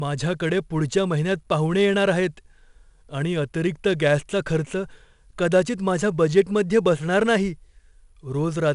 माझ्याकडे पुढच्या महिन्यात पाहुणे येणार आहेत आणि अतिरिक्त गॅसचा खर्च कदाचित माझ्या बजेटमध्ये बसणार नाही. रोज रात्री